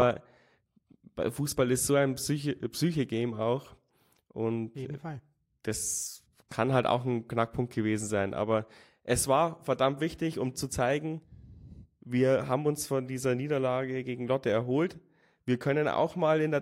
Fußball ist so ein Psyche-Game Psyche auch und das kann halt auch ein Knackpunkt gewesen sein, aber es war verdammt wichtig, um zu zeigen, wir haben uns von dieser Niederlage gegen Lotte erholt, wir können auch mal in der